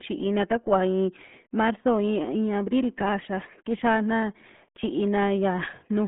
chiina taku i'i marzo a i'i, in abril'ka xa kixiana chii'na yaa